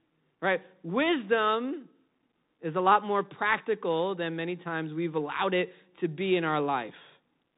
Right? Wisdom is a lot more practical than many times we've allowed it to be in our life.